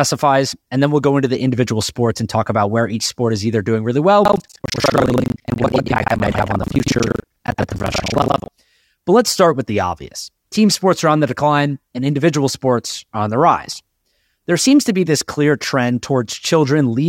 specifies. And then we'll go into the individual sports and talk about where each sport is either doing really well or struggling and what impact that might have on the future at the professional level. But let's start with the obvious. Team sports are on the decline and individual sports are on the rise. There seems to be this clear trend towards children